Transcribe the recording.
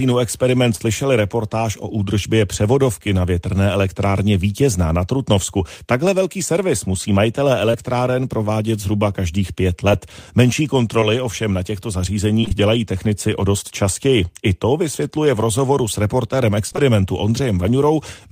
Experiment slyšeli reportáž o údržbě převodovky na větrné elektrárně Vítězná na Trutnovsku. Takhle velký servis musí majitelé elektráren provádět zhruba každých pět let. Menší kontroly ovšem na těchto zařízeních dělají technici o dost častěji. I to vysvětluje v rozhovoru s reportérem Experimentu Ondřejem Vaňurou